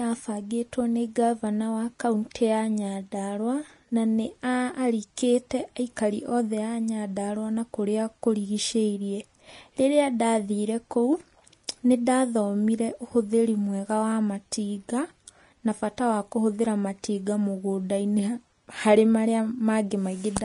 ya bangĩtwo nĩ ngabana wa kauntĩ ya Nyandarua, na nĩ a arikĩte aikari othe a Nyandarua na kũrĩa kũrigicĩirie. Rĩrĩa ndathire kũu nĩ ndathomire ũhũthĩri mwega wa matinga, na bata wa kũhũthĩra matinga mũgũnda-inĩ harĩ marĩa mangĩ maingĩ